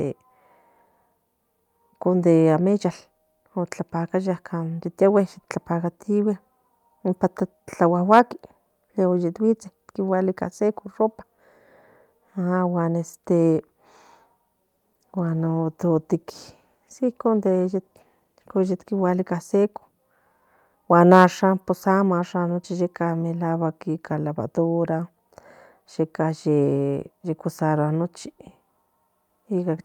de ameyayl tlapapaca ipan tlaguaguaki cualica seco in ropa guan este se icon de ye cualica seco guan ayshan ipan lavadora yeca usarua nochi ica